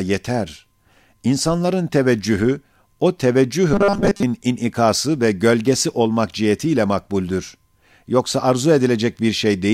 yeter. İnsanların teveccühü, o teveccüh rahmetin inikası ve gölgesi olmak cihetiyle makbuldür. Yoksa arzu edilecek bir şey